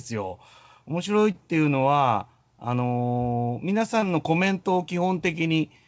すよ。面白いっていうのは、あのー、皆さんのコメントを基本的に、